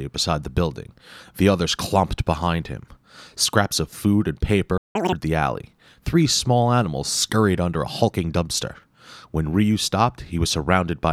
beside the building. The others clumped behind him. Scraps of food and paper littered the alley. Three small animals scurried under a hulking dumpster. When Ryu stopped, he was surrounded by